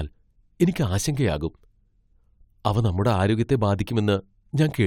എനിക്ക്ആശങ്കയാകും . അവ നമ്മുടെ ആരോഗ്യത്തെ ബാധിക്കുമെന്ന് ഞാൻ